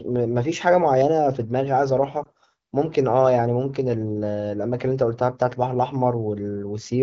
م- مفيش حاجة معينة في دماغي عايز اروحها ممكن اه يعني ممكن ال- الاماكن اللي انت قلتها بتاعت البحر الاحمر وال- وسيوة